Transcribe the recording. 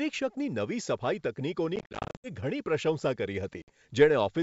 નિરીક્ષકની નવી સફાઈ તકનીકોની ગ્રાહકે ઘણી પ્રશંસા કરી હતી, જેણે